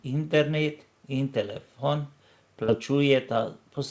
internet in telefon plačujeta